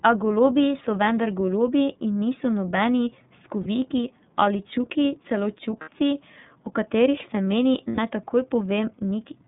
A golobi so vendar golobi in niso nobeni skoviki ali čuki, celo čukci, o katerih se meni, naj takoj povem, niti